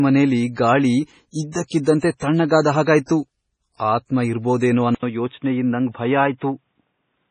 ಮನೆಲಿ ಗಾಳಿ ಇದ್ದಕ್ಕಿದ್ದಂತೆ ತಣ್ಣಗಾದ್ ಹಾಗಾಯ್ತು, ಆತ್ಮ ಇರಬೋದೇನೋ ಅನ್ನೋ ಯೋಚ್ನೆ ಯಿಂದ್ ನಂಗ್ ಭಯ ಆಯ್ತು.